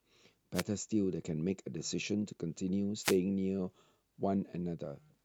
better still they can make a decision to continue staying near one another